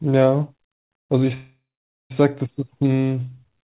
ja, also ich sag, das ist ein,